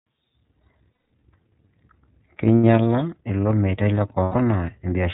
Keinyalia ilo meitai le Corona